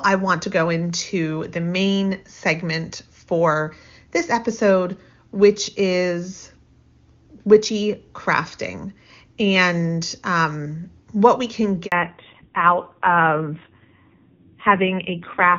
I want to go into the main segment for this episode, which is witchy crafting and um, what we can get out of having a